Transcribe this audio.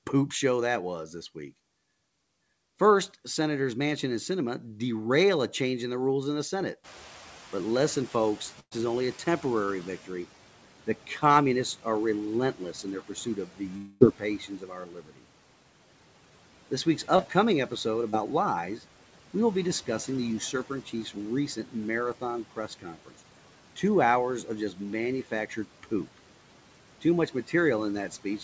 poop show that was this week. First, Senators Manchin and Sinema derail a change in the rules in the Senate. But listen, folks, this is only a temporary victory. The communists are relentless in their pursuit of the usurpations of our liberty. This week's upcoming episode about lies, we will be discussing the usurper in chief's recent marathon press conference. Two hours of just manufactured poop. Too much material in that speech